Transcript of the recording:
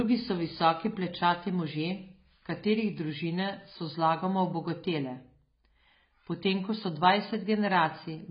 Drugi so visoki plečati možje, katerih družine so zlagoma obogatele, potem ko so dvajset generacij